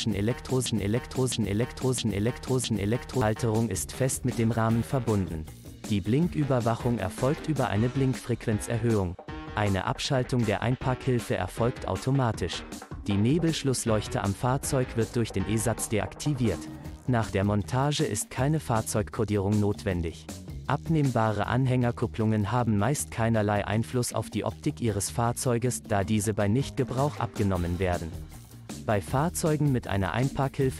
Steckdosenhalterung ist fest mit dem Rahmen verbunden. Die Blinküberwachung erfolgt über eine Blinkfrequenzerhöhung. Eine Abschaltung der Einparkhilfe erfolgt automatisch. Die Nebelschlussleuchte am Fahrzeug wird durch den E-Satz deaktiviert. Nach der Montage ist keine Fahrzeugkodierung notwendig. Abnehmbare Anhängerkupplungen haben meist keinerlei Einfluss auf die Optik ihres Fahrzeuges, da diese bei Nichtgebrauch abgenommen werden. Bei Fahrzeugen mit einer Einparkhilfe